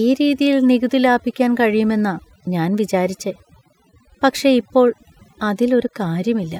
ഈ രീതിയിൽ നികുതി ലാഭിക്കാൻ കഴിയുമെന്നാ ഞാൻ വിചാരിച്ചെ, പക്ഷേ ഇപ്പോൾ അതിൽ ഒരു കാര്യമില്ല.